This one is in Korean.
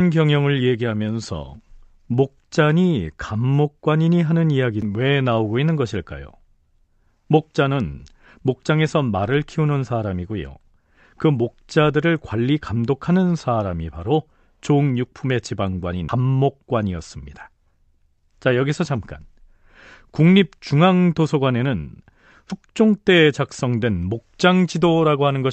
경영을 얘기하면서 목잔이 감목관이니 하는 이야기들은 왜 나오고 있는 것일까요? 목자는 목장에서 말을 키우는 사람이고요. 그 목자들을 관리 감독하는 사람이 바로 종육품의 지방관인 감목관이었습니다. 자, 여기서 잠깐. 국립중앙도서관에는 숙종 때 작성된 목장 지도라고 하는 것이